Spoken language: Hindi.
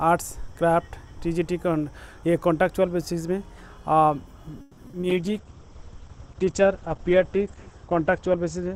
आर्ट्स क्राफ्ट टीजीटी ये कॉन्ट्रेक्चुअल बेसिस में music teacher PRT contractual basis में